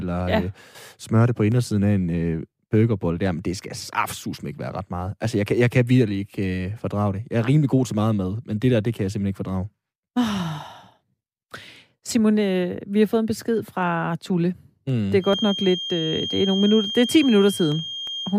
eller ja. øh, smør det på indersiden af en øh, burgerbold der, men det skal saftsusme ikke være ret meget. Altså, jeg kan, jeg kan virkelig ikke øh, fordrage det. Jeg er rimelig god til meget mad, men det der, det kan jeg simpelthen ikke fordrage. Oh. Simon, øh, vi har fået en besked fra Tulle. Mm. Det er godt nok lidt, øh, det er nogle minutter, det er 10 minutter siden. Hun